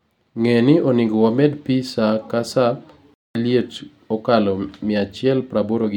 nge ni oningo wamed pii saa ka saa liet okalo mia achiel praboro gi